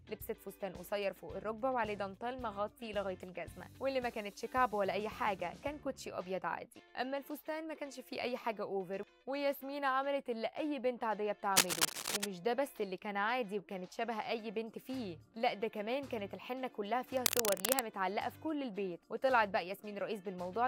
لبست فستان قصير فوق الركبه وعليه دانتال مغطي لغايه الجزمه واللي ما كانتش كعب ولا اي حاجه كان كوتشي ابيض عادي اما الفستان ما كانش فيه اي حاجه اوفر وياسمين عملت اللي اي بنت عاديه بتعمله ومش ده بس اللي كان عادي وكانت شبه اي بنت فيه لا ده كمان كانت الحنه كلها فيها صور ليها متعلقه في كل البيت وطلعت بقى ياسمين رئيس بالموضوع